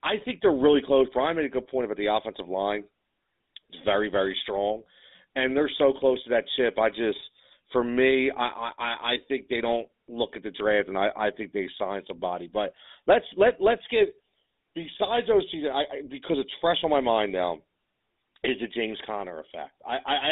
I think they're really close. Brian made a good point about the offensive line. It's very, very strong. And they're so close to that chip. I just, for me, I, I, I think they don't look at the draft and I, I think they sign somebody. But let's, let, let's get, besides OC, I, I, because it's fresh on my mind now, is the James Conner effect. I, I, I